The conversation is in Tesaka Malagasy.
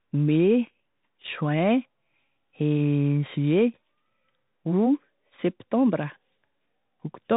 mai, juin, e juillet, août, septambre,